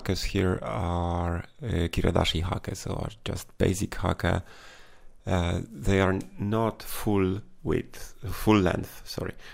hakes here are uh, kiradashi hakes or just basic hake. Uh, they are not full width, full length, sorry.